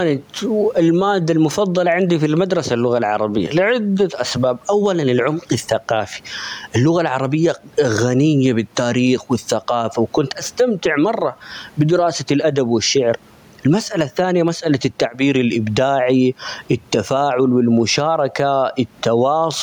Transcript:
المادة المفضلة عندي في المدرسة اللغة العربية لعدة أسباب أولًا العمق الثقافي، اللغة العربية -غ- غنية بالتاريخ ،والثقافة ،وكنت استمتع مرة بدراسة الأدب والشعر ،المسألة الثانية مسألة التعبير الابداعي ،التفاعل ، والمشاركة، التواصل،